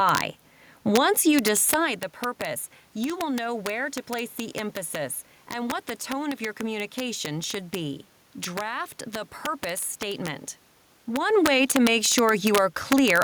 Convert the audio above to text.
why. Once you decide the purpose, you will know where to place the emphasis and what the tone of your communication should be. Draft the purpose statement. One way to make sure you are clear